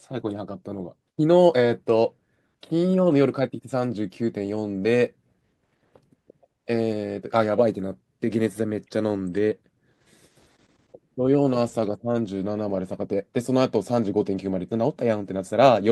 最後に測ったのが、昨日、えーと、金曜の夜帰ってきて39.4で、えーと、あ、やばいってなって、解熱剤めっちゃ飲んで、土曜の朝が37まで下がって、で、その後35.9まで行って、治ったやんってなってたら、夜